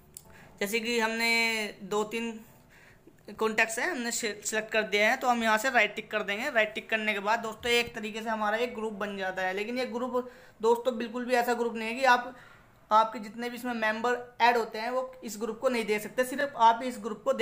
जैसे कि हमने दो तीन कॉन्टैक्ट्स हैं हमने सेलेक्ट कर दिया है तो हम यहाँ से राइट टिक कर देंगे राइट टिक करने के बाद दोस्तों एक तरीके से हमारा एक ग्रुप बन जाता है लेकिन ये ग्रुप दोस्तों बिल्कुल भी ऐसा ग्रुप नहीं है कि आप आपके जितने भी इसमें मेंबर ऐड होते हैं वो इस ग्रुप को नहीं दे सकते सिर्फ आप ही इस ग्रुप को